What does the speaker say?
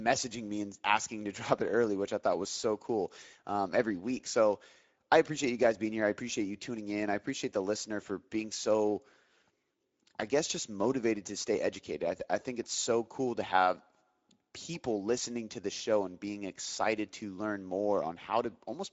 messaging me and asking to drop it early, which I thought was so cool um, every week. So I appreciate you guys being here. I appreciate you tuning in. I appreciate the listener for being so, I guess, just motivated to stay educated. I, th- I think it's so cool to have people listening to the show and being excited to learn more on how to almost